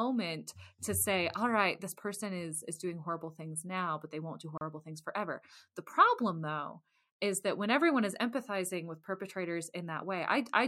moment to say, all right, this person is is doing horrible things now, but they won't do horrible things forever. The problem though is that when everyone is empathizing with perpetrators in that way, I, I